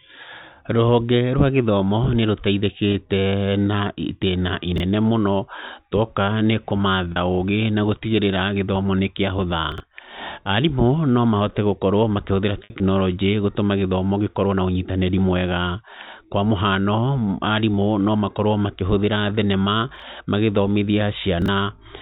Rũhonge rwa gĩthomo nĩ rũteithĩkĩte na itĩna rĩnene mũno. Twoka nĩ kũmatha ũgĩ na gũtigĩrĩra gĩthomo nĩ kĩahũtha. Arimũ nomahote gũkorwo makĩhũthĩra tekinoronjĩ gũtũma gũkorwo na ũnyitanĩri mwega, kwa mũhano, arimũ momakorwo makĩhũthĩra thenema magĩthomithia ciana.